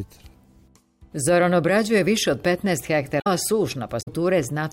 litra. Zoran obrađuje više od 15 hektara bila sušna, pa kulture znatno